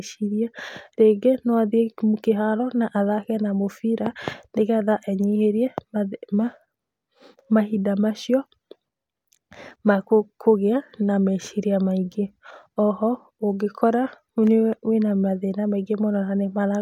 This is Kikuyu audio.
arecirĩa. Rĩngĩ no athie kĩharo na athake na mũbira nĩ getha enyiherie mahinda macio makũgĩa na meciria maingĩ. Oho ũngĩkora wĩna mathĩna maingĩ mũno na nĩ